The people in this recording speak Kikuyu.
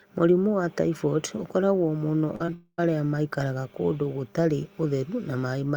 Mũrimũ wa typhoid ũkoragwo mũno andũ arĩa maikaraga kũndũ gũtarĩ ũtheru na maĩ